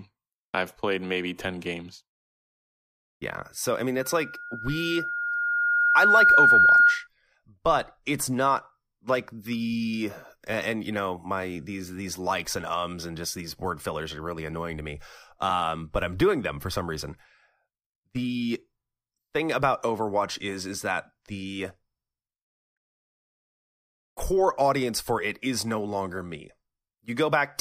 I've played maybe ten games. Yeah, so I mean, it's like we, I like Overwatch, but it's not like the and, you know my these these likes and ums and just these word fillers are really annoying to me um but i'm doing them for some reason the thing about overwatch is is that the core audience for it is no longer me you go back